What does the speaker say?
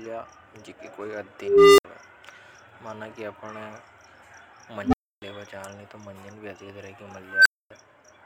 जावे जीकी कोई हद रेवे। माना की अपन हे लेवा चालनी तो मंजन भी अत्री तरह की मल